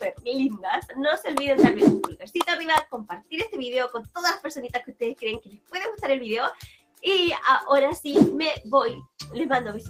lindas. No se olviden darle un pulgarcito arriba, compartir este video con todas las personitas que ustedes creen que les puede gustar el video. Y ahora sí, me voy. Les mando besitos